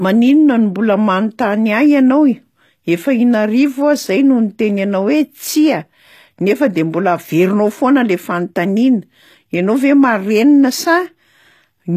maninona no mbola manontany ahy ianao, efa in'arivo aho zay no niteny anao hoe tsia! Nefa de mbola averinao foana le fanontaniana. Ianao ve marenina sa